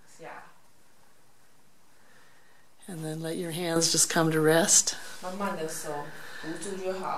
And then let your hands just come to rest.